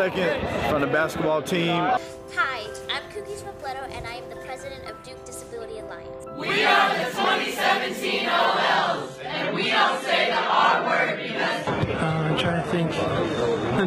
from the basketball team. Hi, I'm Cookies Repleto and I am the president of Duke Disability Alliance. We are the 2017 OLs and we don't say the R word because... Uh, I'm trying to think. I'm